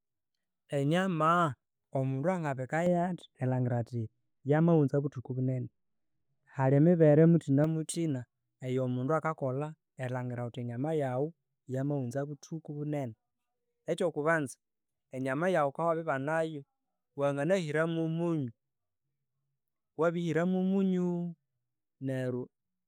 Enyama omundu angabikayo athi erilhangira ati yamaghunza buthtuku bunene? Hali emiringu muthtinamuthina eya mundu akaklha erilangira ghuthi enyama yaghu yamaghunza buthuku bunene. Ekya kubunza, enyama yaghu ghukabya wabiribanayo, wanganahira mwo munyu, wabirihira mwo munyuuuu neryo